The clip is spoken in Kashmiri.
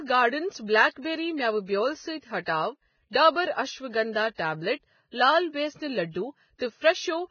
گارڈنز بلیک بیٚری مٮ۪وٕ بیٛول سۭتۍ ہٹاو ڈابر اشواگنٛدھا ٹیبلِٹ ، لال بیسنہِ لٔڈّوٗ تہٕ فرٛٮ۪شو